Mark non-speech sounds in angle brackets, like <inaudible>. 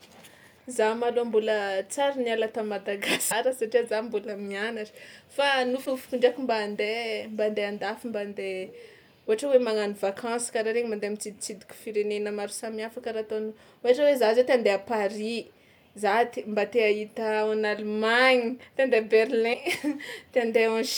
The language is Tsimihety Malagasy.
Za malôha mbôla tsary niala tà Madagasikara <laughs> satria za mbôla mianatra fa nofinofiko ndraiky mba andeha mba andeha an-dafy mba andeha ohatra hoe magnano vakansy karaha regny mandeha mitsiditsidika firenena maro samihafa karaha ataono ohatra hoe za zao ta handeha à Paris za t- mba te hahita en Allemagne, ta handeha Berlin <laughs> te handeha en